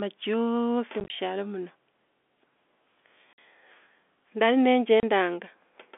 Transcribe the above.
chiosi mushiatu muno. Ndali ni chindanyi,